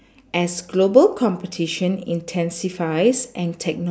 as global competition intensifies and